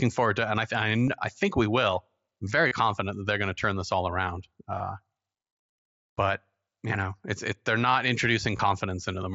forward to, and I, th- I, I, think we will. I'm very confident that they're going to turn this all around. Uh, but you know, it's it, they're not introducing confidence into the